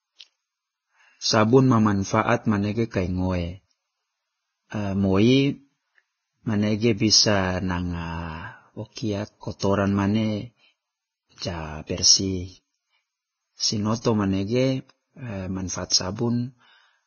Sabun ma manfaat manege kai ngoe, a moi manege bisa nanga o kia kotoran mane ja bersih, sinoto manege a manfaat sabun